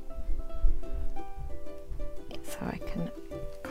so I can